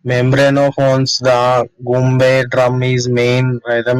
Membranophones: The Goombay drum is main rhythmic